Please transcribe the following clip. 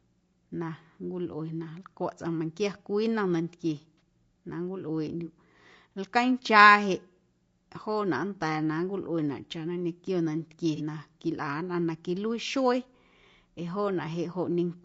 na nncwilꞌue na nlcwaꞌ tsꞌaⁿ meiⁿnquia cwii nnom nantquie na nncwilꞌueeꞌndyuꞌ, lqueeⁿnchaaꞌ jeꞌ joonaꞌ nnda̱a̱ na nncwilꞌuenaꞌ chaꞌ na ñequio nantquie na quilꞌa nnꞌaⁿ na quiluii xuee ee joonaꞌ jeꞌ joꞌ